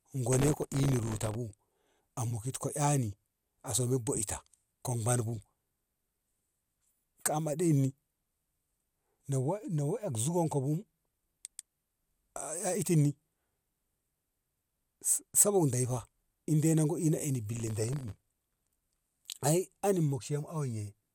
gone ko ini ruta bu a mukitko ehni a soma boita ka mon bu ta maɗeini na wa e na wa e zugan ko bu a itin ni s- sabo dei fa in dai na go ina eni belin deiyim anin mokshe anin ye